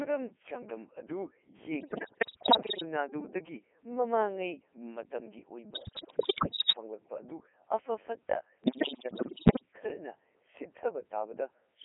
ꯈꯨꯗꯝ-ꯆꯥꯡꯗꯝ ꯑꯗꯨ ꯌꯦꯡꯗꯅ ꯇꯥꯃꯤꯜ ꯅꯥꯗꯨꯗꯒꯤ ꯃꯃꯥꯡꯉꯩ ꯃꯇꯝꯒꯤ ꯑꯣꯏꯕ ꯄꯣꯠꯁꯤꯡ ꯐꯪꯂꯛꯄ ꯑꯗꯨ ꯑꯐ-ꯐꯠꯇ ꯅꯩꯅꯕ ꯃꯤꯑꯣꯏ ꯈꯔꯅ ꯁꯤꯊꯕ ꯇꯥꯕꯗ